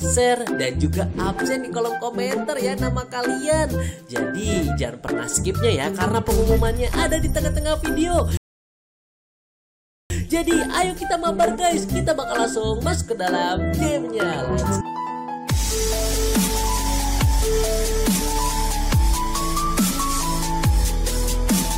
share dan juga absen di kolom komentar ya nama kalian. Jadi, jangan pernah skipnya ya karena pengumumannya ada di tengah-tengah video. Jadi, ayo kita mabar guys. Kita bakal langsung masuk ke dalam gamenya. Halo